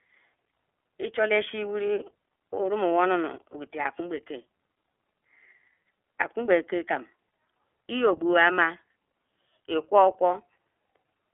osw wiri rumuonu nu akun beje akubeke kam iyo gbuwama iquar quar